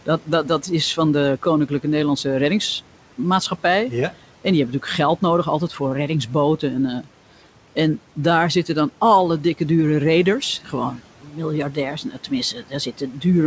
Dat, dat, dat is van de Koninklijke Nederlandse Reddingsmaatschappij. Ja. En die hebben natuurlijk geld nodig altijd voor reddingsboten. En, eh, en daar zitten dan alle dikke dure reders. Gewoon miljardairs, nou, tenminste, daar zitten dure